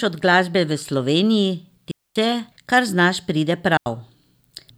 od glasbe v Sloveniji, ti vse, kar znaš, pride prav.